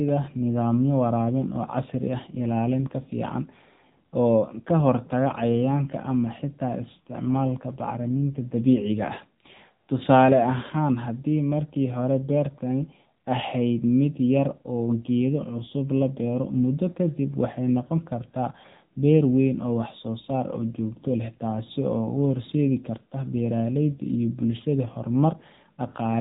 nidaamyo waraabin oo casri ah, ilaalin ka fiican oo ka hortagta cayayaanka, ama xitaa isticmaalka bacriminta dabiiciga ah. Tusaale ahaan, haddii markii hore beertani ahayd mid yar oo geedo cusub la beero, muddo kadib waxay noqon kartaa beer weyn oo wax-soo-saar joogto ah leh, taas oo u horseedi karta beeralayda iyo bulshadiisa horumar dhaqaale,